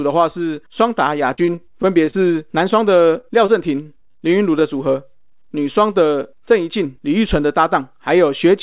的话是双打亚军，分别是男双的廖振廷、林云儒的组合，女双的郑怡静、李玉纯的搭档，还有学